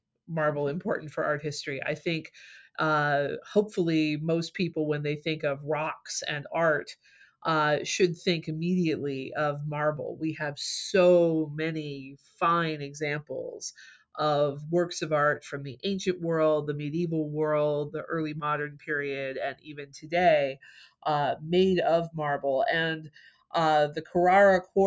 marble important for art history? I think uh, hopefully most people, when they think of rocks and art, uh, should think immediately of marble. We have so many fine examples of works of art from the ancient world, the medieval world, the early modern period, and even today uh, made of marble. And uh, the Carrara